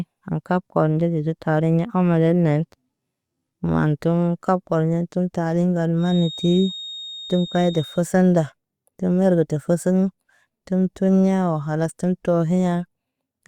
aŋ ka kuwar di deɟe tari ɲɛ a ma lɛ lɛn. Maan toŋ kaw kɔl ɲɛŋ toŋ tari lɛ ŋgal ma ni ti. ɟim kayerde de foseŋ nda ti ɲerge ti foseŋ. Tətum ɲaa o wa kalas tum tɔhi